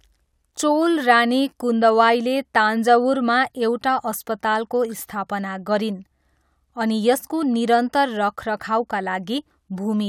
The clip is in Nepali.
चोल रानी कुन्दवाईले तान्जवुरमा एउटा अस्पतालको स्थापना गरिन् अनि यसको निरन्तर रखरखाउका लागि भूमि